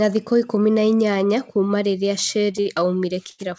na thikũ ikũmi na inyanya kuuma rĩrĩa Sheri aumĩre kĩrabu